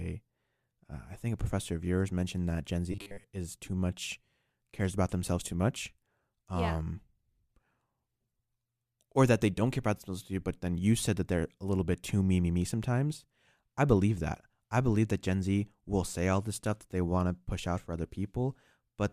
they, uh, I think a professor of yours mentioned that Gen Z care is too much, cares about themselves too much. Um, yeah. Or that they don't care about themselves too, but then you said that they're a little bit too me, me, me sometimes. I believe that. I believe that Gen Z will say all this stuff that they want to push out for other people, but